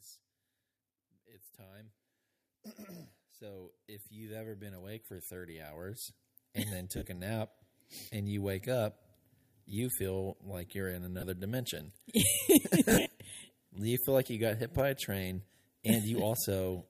it's time. so if you've ever been awake for 30 hours and then took a nap and you wake up, you feel like you're in another dimension. you feel like you got hit by a train and you also